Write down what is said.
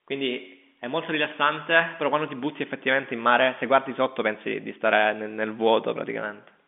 Quindi è molto rilassante, però quando ti butti effettivamente in mare, se guardi sotto pensi di stare nel, nel vuoto praticamente.